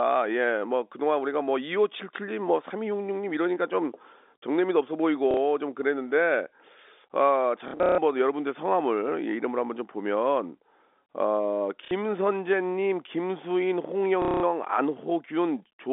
예, 뭐 그동안 우리가 뭐 2577님, 뭐 3266님 이러니까 좀정례미도 없어 보이고 좀 그랬는데 아, 잠깐 한번 여러분들 성함을 예, 이름을 한번 좀 보면 어, 김선재님, 김수인, 홍영경, 안호균,